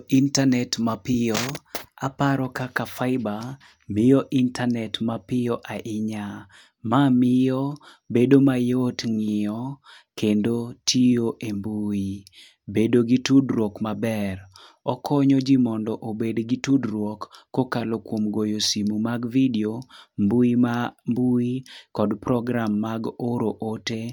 intanet mapiyo. Aparo kaka faiba miyo intanet mapiyo ahinya. Ma miyo bedo mayot ng'iyo, kendo tiyo e mbui. Bedo gi tudruok maber. Okonyo ji mondo obed gi tudruok kokalo kuom goyo simu mag video, mbui ma mbui, kod program mag oro ote